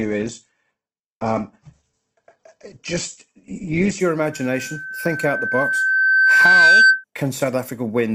is um, just use your imagination, think out the box. How can South Africa win